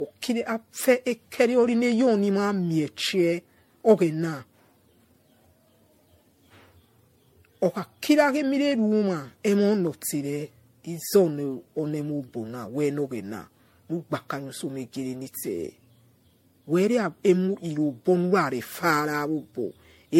okiri afe ekeriony aeyonimamiche oghena okhakira emoni reruma emon ote re izonemo obo na nugbakania di idamegere nitse were iriobo nurarefara obo